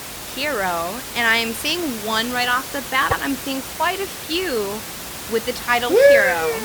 Hero, and I am seeing one right off the bat. I'm seeing quite a few with the title Woo!